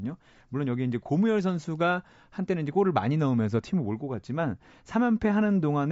물론 여기 이제 고무열 선수가 한때는 이제 골을 많이 넣으면서 팀을 몰고 갔지만 3연패 하는 동안에